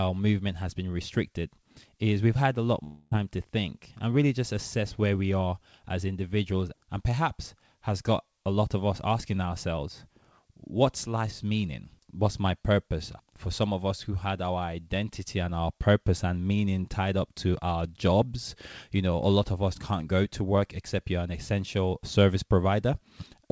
our movement has been restricted is we've had a lot time to think and really just assess where we are as individuals and perhaps has got a lot of us asking ourselves what's life's meaning? What's my purpose? For some of us who had our identity and our purpose and meaning tied up to our jobs, you know, a lot of us can't go to work except you're an essential service provider,